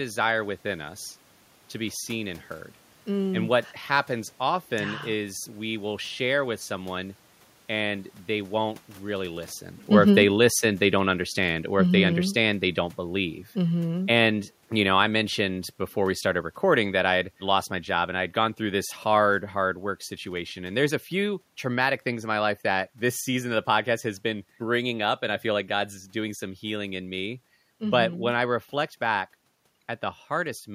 desire within us to be seen and heard. Mm. And what happens often is we will share with someone and they won't really listen or mm-hmm. if they mm-hmm. listen they don't understand or if mm-hmm. they understand they don't believe mm-hmm. and you know i mentioned before we started recording that i had lost my job and i had gone through this hard hard work situation and there's a few traumatic things in my life that this season of the podcast has been bringing up and i feel like god's doing some healing in me but mm-hmm. when i reflect back at the hardest